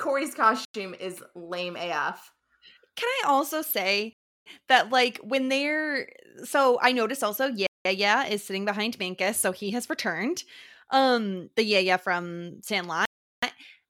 Corey's costume is lame AF. Can I also say that, like, when they're so I noticed also, yeah, yeah, is sitting behind Minkus, so he has returned. Um, the yeah, yeah from Sandlot,